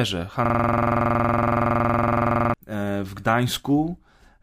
Hans e, w Gdańsku